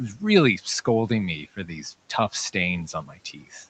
was really scolding me for these tough stains on my teeth.